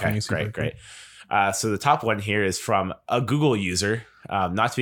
from UC great, Berkeley. Great, uh, so the top one here is from a Google user, um, not to be